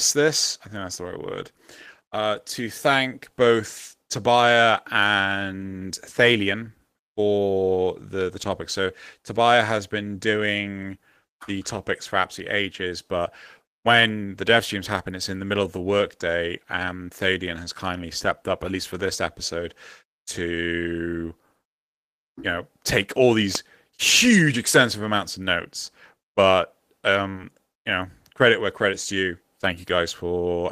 this, I think that's the right word, uh, to thank both Tobiah and Thalion for the, the topic. So Tobiah has been doing the topics for absolutely ages, but when the dev streams happen, it's in the middle of the workday, and thalian has kindly stepped up, at least for this episode, to you know take all these huge, extensive amounts of notes. But um, you know, credit where credit's due thank you guys for